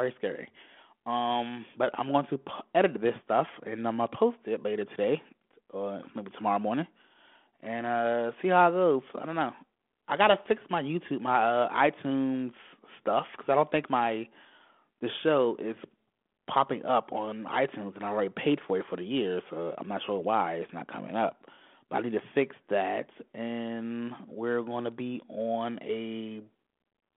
very scary. Um, but I'm going to edit this stuff and I'm gonna post it later today, or uh, maybe tomorrow morning, and uh, see how it goes. I don't know. I gotta fix my YouTube, my uh, iTunes stuff because I don't think my the show is popping up on iTunes, and I already paid for it for the year, so I'm not sure why it's not coming up. But I need to fix that. And we're going to be on a